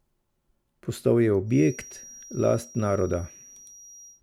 Postal je objekt, last naroda.